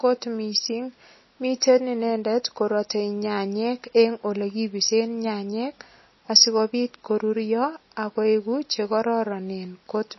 kot mising. Miten inendet korotei nyanyek eng olrkipsen nyanyek asigopit korurio ak koegu che kororonen kot